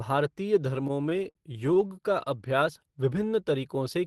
भारतीय धर्मों में योग का अभ्यास विभिन्न तरीकों से